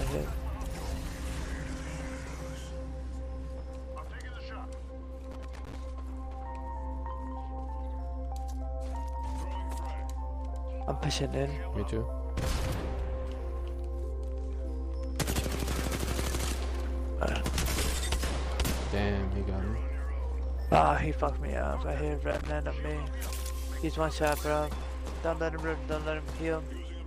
right here. I'm pushing in. Me too. Damn, he got me. Ah, oh, he fucked me up. I hear Revenant on me. He's one shot, bro. Don't let him rip, don't let him heal.